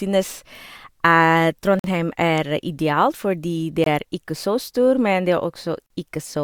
synes Trondheim er ideal, fordi det er ikke så stor, men det er også ikke så